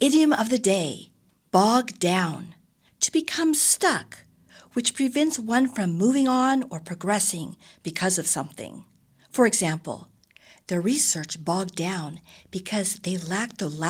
idiom of the day bog down, to become stuck, which prevents one from moving on or progressing because of something. For example, the research bogged down because they lacked the